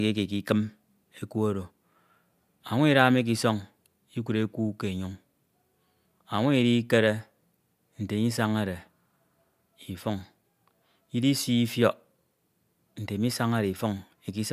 ika ika ikekim eku oro. Anwa ida mi k'isọñ ikud eku ke enyoñ, anwa idikere nte enye isañade ifuñ. Idisi ifiọk nte emo isañade ifuñ ikesim